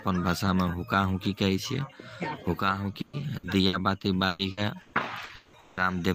अपन भाषा में हुका हुकी कहे हुका हुकी हुक्की दिया बाती बाली के ग्राम